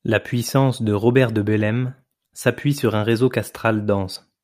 La puissance de Robert de Bellême s'appuie sur un réseau castral dense.